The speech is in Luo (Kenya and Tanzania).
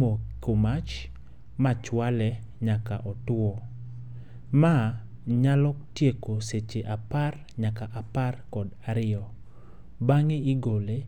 imoko mach ma chwale nyaka otwo. Ma nyalo tieko seche apar nyaka apar kod ariyo. Bang'e igole